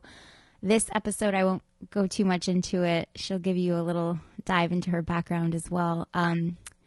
this episode, I won't go too much into it. She'll give you a little dive into her background as well. Um,